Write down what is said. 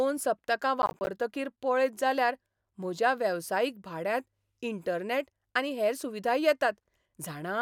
दोन सप्तकां वापरतकीर पळयत जाल्यार म्हज्या वेवसायीक भाड्यांत इंटरनॅट आनी हेर सुविधाय येतात, जाणा?